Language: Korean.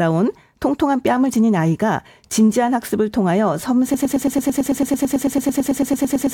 자라온 통통한 뺨을 지닌 아이가 진지한 학습을 통하여 섬세하고